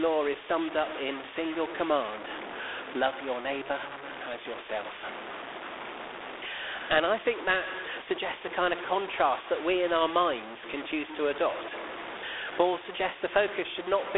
law is summed up in a single command love your neighbor as yourself. And I think that suggests a kind of contrast that we in our minds can choose to adopt. Paul suggests the focus should not